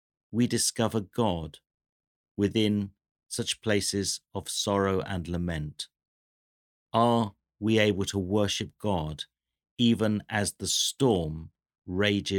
we discover God within such places of sorrow and lament? Are we able to worship God even as the storm rages